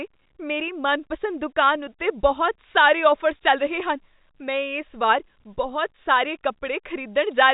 ਮੇਰੀ ਮਨਪਸੰਦ ਦੁਕਾਨ ਉੱਤੇ ਬਹੁਤ ਸਾਰੇ ਔਫਰਜ਼ ਚੱਲ ਰਹੇ ਹਨ। ਮੈਂ ਇਸ ਵਾਰ ਬਹੁਤ ਸਾਰੇ ਕੱਪੜੇ ਖ਼ਰੀਦਣ ਜਾ